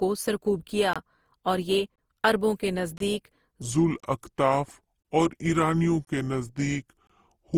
کو سرکوب کیا اور یہ عربوں کے نزدیک ذوالاکتاف اور ایرانیوں کے نزدیک ھوبہ